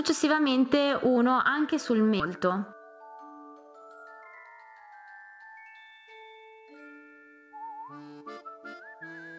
successivamente uno anche sul mento capovolto.